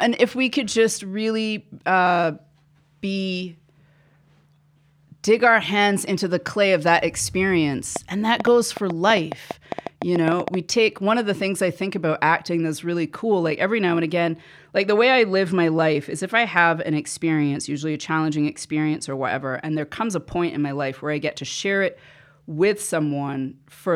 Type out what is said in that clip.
and if we could just really uh, be dig our hands into the clay of that experience, and that goes for life. You know, we take one of the things I think about acting that's really cool. Like every now and again, like the way I live my life is if I have an experience, usually a challenging experience or whatever, and there comes a point in my life where I get to share it with someone for